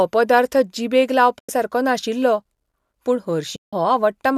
पदार्थ जीबेक लावपा सारको नाशिल्लो, पूण हरशीं हो आवडटा